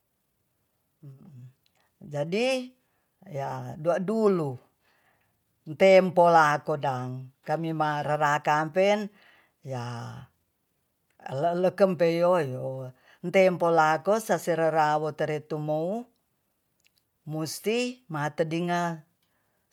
jadi ya dua'dulu tempo lakodang kami marara kampen ya ele-elekempe yoyo tempolakos sasererawo tere tumou musti matedingga